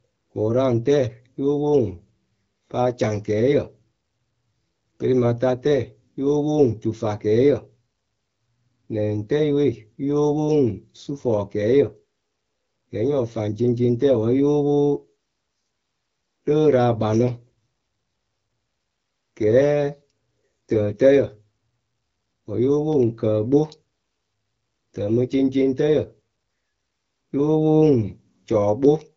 kʊraŋtǝyǝ yóo pwo ŋwɨ faacaŋkɛɛyǝ. pɨrɩmatatǝǝ yóo pwo ŋwɨ tufakɛɛyǝ, nɛŋtǝyɨwe yóo pwo ŋwɨ sufɔkɛɛyǝ Kɛɛnyɔŋfaŋceŋceŋtǝǝ wǝ́ yóo pwo lɨɨrɨakpanɨ, kɛɛtǝtǝyǝ. wǝ́ yóo pwo ŋwɨ kǝǝkpo, tǝmɨceŋceŋtǝyǝ yóo pwo ŋwɨ cɔɔkpo.